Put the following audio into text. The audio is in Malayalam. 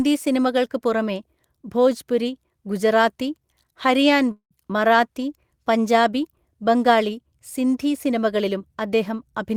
സിനിമകൾക്ക് പുറമേ, ഭോജ്പുരി, ഗുജറാത്തി, ഹരിയാൻവി, മറാത്തി, പഞ്ചാബി, ബംഗാളി, സിന്ധി സിനിമകളിലും അദ്ദേഹം